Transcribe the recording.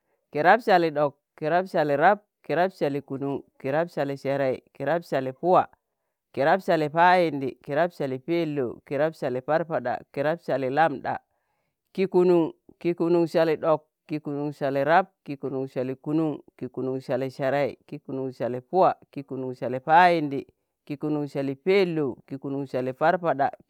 ki rab Sali ɗok, ki rab Sali rab, ki rab Sali kunun, ki rab Sali Serei, ki rab Sali Puwa, ki rab sali Payindi, Kirab Sali Pelou, ki rab Sali parpaɗa, kirab Sali lamɗa, ki kunun, ki kunuṇ sali ɗok, ki kunuṇ sali rab ki kunuṇ sali kunuṇ, ki kunuṇ Sali Serei, ki kunuṇ sali puwa, ki kunun sali payindi, ki kunuṇ sali Peloụ, ki kunuṇ Sali Parpaɗa,